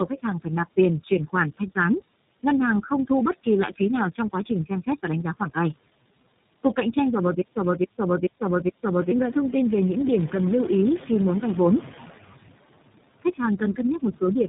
khách hàng phải nạp tiền, chuyển khoản, thanh toán – ngân hàng không thu bất kỳ loại phí nào trong quá trình xem xét và đánh giá khoản vay. Cục Cạnh tranh và Bảo vệ cũng đã thông tin về những điểm cần lưu ý khi muốn vay vốn. Khách hàng cần cân nhắc một số điểm